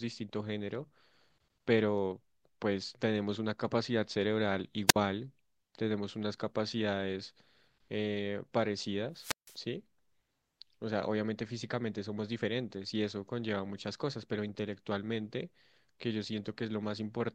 distinto género, pero pues tenemos una capacidad cerebral igual, tenemos unas capacidades eh, parecidas, ¿sí? O sea, obviamente físicamente somos diferentes y eso conlleva muchas cosas, pero intelectualmente, que yo siento que es lo más